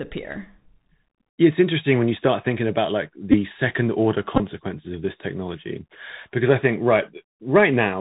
disappear it's interesting when you start thinking about like the second order consequences of this technology because i think right right now